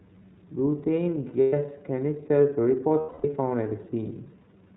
butane gas canisters were reportedly found at the scene